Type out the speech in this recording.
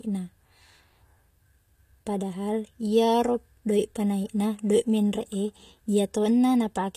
Padahal iyaro doiq panaikna, doiq menreq e, iyatona napake